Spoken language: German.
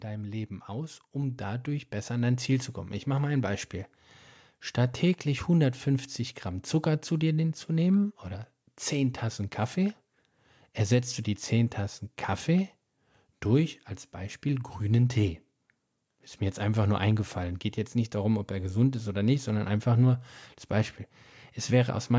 deinem Leben aus, um dadurch besser an dein Ziel zu kommen. Ich mache mal ein Beispiel. Statt täglich 150 Gramm Zucker zu dir zu nehmen oder 10 Tassen Kaffee, ersetzt du die 10 Tassen Kaffee durch als Beispiel grünen Tee. Ist mir jetzt einfach nur eingefallen. Geht jetzt nicht darum, ob er gesund ist oder nicht, sondern einfach nur das Beispiel. Es wäre aus